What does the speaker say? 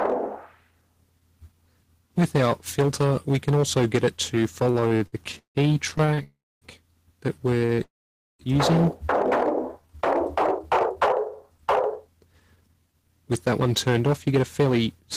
With our filter, we can also get it to follow the key track that we're using. with that one turned off, you get a fairly